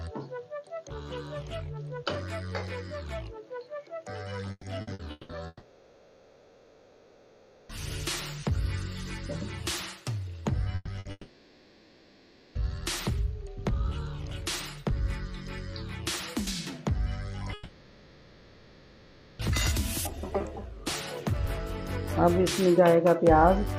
अब इसमें जाएगा प्याज